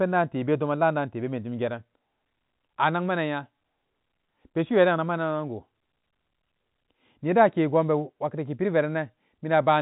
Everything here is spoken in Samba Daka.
pendan tebe doman lamdan tebe minan bejim gerananakmanan nya pestiweden anakmananan go nedenake gonbe ake pira ke pinvaranan minan